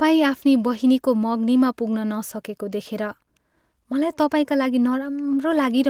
तपाईँ आफ्नी बहिनीको मगनीमा पुग्न नसकेको देखेर मलाई तपाईँका लागि नराम्रो